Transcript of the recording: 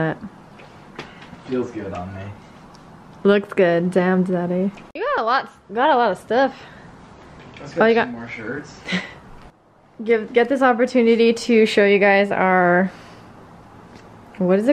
that. Feels good on me. Looks good. Damn, daddy. You got a lot. Got a lot of stuff. Let's oh, get oh, you got more shirts. Give get this opportunity to show you guys our. What is it